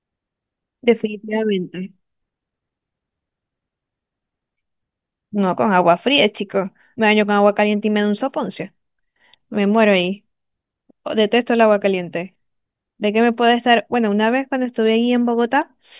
Definitivamente. No, con agua fría, chico. Me baño con agua caliente y me da un soponcio. Me muero ahí. O- Detesto el agua caliente. de que me puede estar, bueno, una vez cuando estuve ahí en Bogotá,